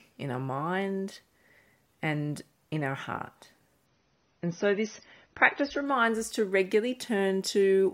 in our mind, and in our heart. And so this practice reminds us to regularly turn to